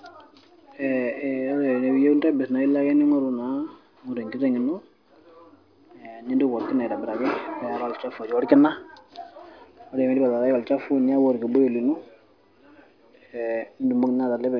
ee ore ene piiyieu nintobirr naa ilo ake ning'oru naa ning'oru enkiteng ino ee nintuku orkina aitobiraki niaraa olchafu otii orkina ore piindip ataarai olchafu niyau orkibuyu lino nitumoki naa atalepo